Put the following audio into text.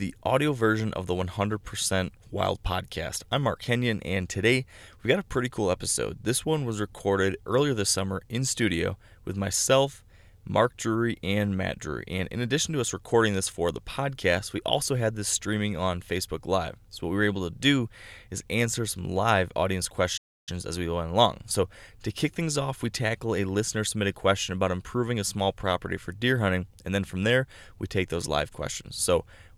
the audio version of the 100% Wild podcast. I'm Mark Kenyon, and today we got a pretty cool episode. This one was recorded earlier this summer in studio with myself, Mark Drury, and Matt Drury. And in addition to us recording this for the podcast, we also had this streaming on Facebook Live. So, what we were able to do is answer some live audience questions as we went along. So, to kick things off, we tackle a listener submitted question about improving a small property for deer hunting. And then from there, we take those live questions. So,